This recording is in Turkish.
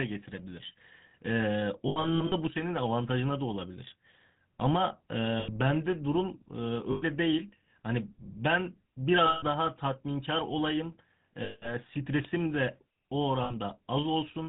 de getirebilir. E, o anlamda bu senin avantajına da olabilir. Ama e, bende durum e, öyle değil. Hani ben biraz daha tatminkar olayım. Ee, stresim de o oranda az olsun.